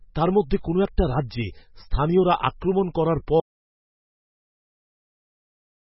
তার মধ্যে কোনও একটা রাজ্যে, স্থানীয়রা আক্রমণ করার পর